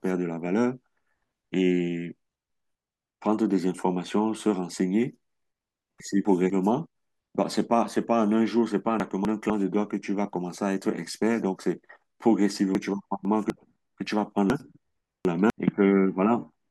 perd de la valeur. Et prendre des informations, se renseigner progressivement. Bon, c'est pas, c'est pas en un jour, c'est pas en un claquement de doigts que tu vas commencer à être expert. Donc, c'est progressivement que tu vas prendre, que tu vas prendre la main et que, voilà.